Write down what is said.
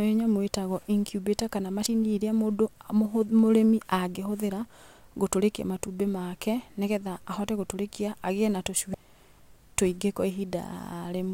nyamũ ĩtagwo incubator kana macini ĩrĩa mũndũ mũrĩmi angĩhũthĩra gũtũrĩkia matumbĩ make nĩgetha ahote gũtũrĩkia agĩe na tũcui tũingĩ kwa ihinda